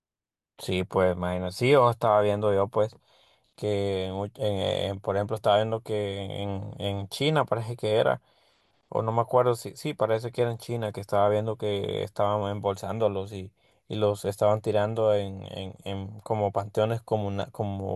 Sí, pues imagínate, sí, yo estaba viendo yo pues que en, much- en- en- por ejemplo estaba viendo que en, en China parece que era. O no me acuerdo si, sí, parece que era en China que estaba viendo que estaban embolsándolos y, y los estaban tirando en, en, en como panteones comuna, como,